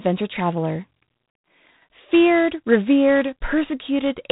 adventure traveler. Feared, revered, persecuted,